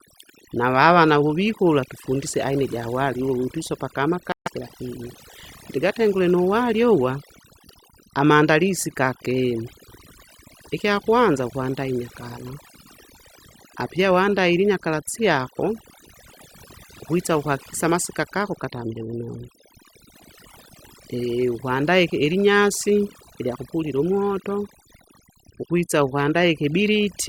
navavana wevihula tufundisi aina ja wali uwo we twisopa ga magasi lahini, ndegatengule nu wali owa, amandalisi gagene, ihya hwanza, huandai nyakala, apya wuandaili nyakala tsyaho, witsa huhakikisa masiga gaho gatamile wunonu, uhandae hi- ilinyasi ilya kupulilu moto, uhwitsa uhandae kibiliti,